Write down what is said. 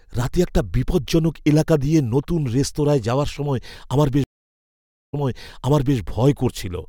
রাতে একটা বিপজ্জনক এলাকা দিয়ে নতুন রেস্তোরাঁয় যাওয়ার সময় আমার বেশ ভয় করছিল।